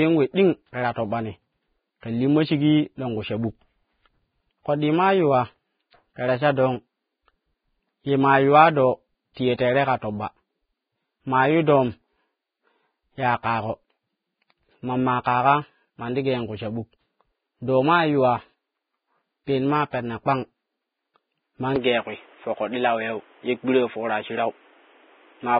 ule ding ke ta taɓɓani ken limma shigi longku sha buk koɗɗi maa yuwa ke ta sha dong ye maa yuwa ɗoo ti ye terei ka toɓɓa maa yu doom ya ƙaaƙo mam maa ƙaaƙo man ti geen ku sha buk doo maa yuwa, peen maa penna kpang man gee kwi fo ƙoɗɗi la lawiu ye kpira fora shirau, maa